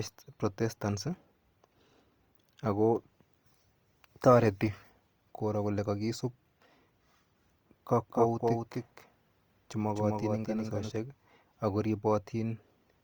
protestants ako toreti koro kole kakisup kokwoutik chemakati eng kanisoshek akoripotin